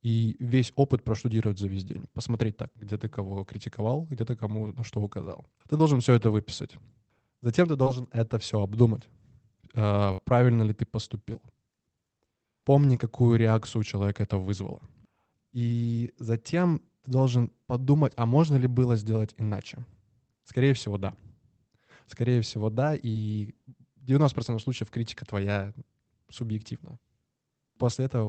И весь опыт проштудировать за весь день. Посмотреть так, где ты кого критиковал, где ты кому на что указал. Ты должен все это выписать. Затем ты должен это все обдумать. Э, правильно ли ты поступил? Помни, какую реакцию у человека это вызвало. И затем ты должен подумать, а можно ли было сделать иначе? Скорее всего, да. Скорее всего, да, и 90% случаев критика твоя субъективна. После этого